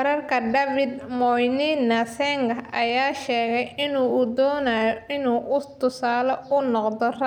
Wararka David Moinina Sengeh ayaa sheegay in uu doonayo in uu tusaale u noqdo